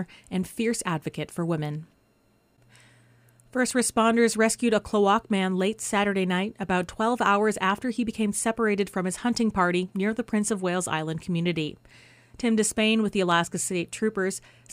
and fierce advocate for women. First responders rescued a Klawock man late Saturday night, about 12 hours after he became separated from his hunting party near the Prince of Wales Island community. Tim Despain with the Alaska State Troopers